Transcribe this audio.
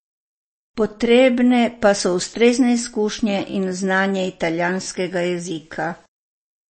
Potrebne pa so ustrezne izkušnje in znanje italijanskega jezika.